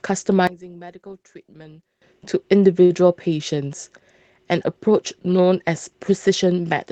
customising medical treatment to individual patients an approach known as precision